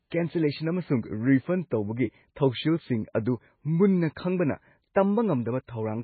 cancellation ꯑꯃꯁꯨꯡ refund ꯇꯧꯕꯒꯤ ꯊꯧꯁꯤꯜꯁꯤꯡ ꯑꯗꯨ ꯃꯨꯟꯅ ꯈꯪꯕꯅ ꯇꯝꯕ ꯉꯝꯗꯕ ꯊꯧꯔꯥꯡ